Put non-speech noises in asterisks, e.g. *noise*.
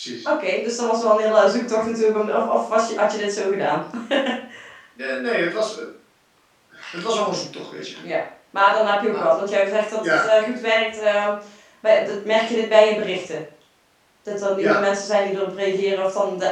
precies. Oké, dus dat was wel een hele zoektocht natuurlijk. Om, of of was je, had je dit zo gedaan? nee, *laughs* nee, het was, het was al een zoektocht, weet je. Ja, maar dan heb je ook wat. Want jij zegt dat het goed werkt ehm, dat merk je dit bij je berichten? Dat er nieuwe mensen zijn die erop reageren of dan